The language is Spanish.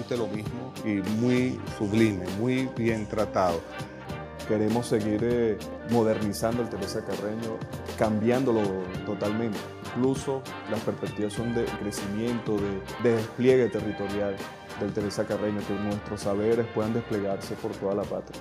lo mismo y muy sublime, muy bien tratado queremos seguir eh, modernizando el Teresa Carreño, cambiándolo totalmente. Incluso las perspectivas son de crecimiento, de, despliegue territorial del Teresa Carreño, que nuestros saberes puedan desplegarse por toda la patria.